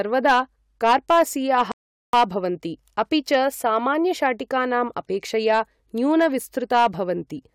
सर्वदा कार्पासीयाः भवन्ति, अपि च सामान्यशाटिकानाम् अपेक्षया न्यूनविस्तृता भवन्ति,